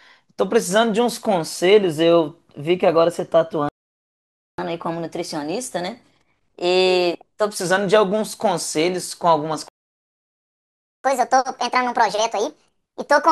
Estou precisando de uns conselhos. Eu vi que agora você está atuando aí como nutricionista, né? E estou precisando de alguns conselhos com algumas coisas. Eu estou entrando num projeto aí E tô